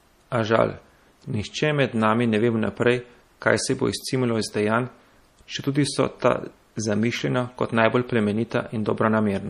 A, žal, nihče med nami ne ve vnaprej, kaj se bo izcimilo iz dejanj, četudi so ta zamišljena kot najbolj plemenita in dobronamerna.